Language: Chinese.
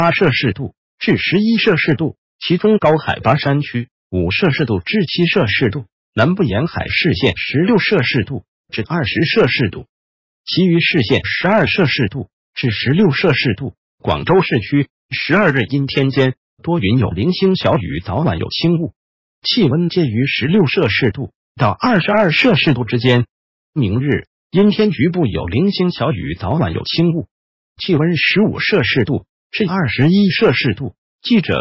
八摄氏度至十一摄氏度，其中高海拔山区五摄氏度至七摄氏度，南部沿海市县十六摄氏度至二十摄氏度，其余市县十二摄氏度至十六摄氏度。广州市区十二日阴天间。多云，有零星小雨，早晚有轻雾，气温介于十六摄氏度到二十二摄氏度之间。明日阴天，局部有零星小雨，早晚有轻雾，气温十五摄氏度至二十一摄氏度。记者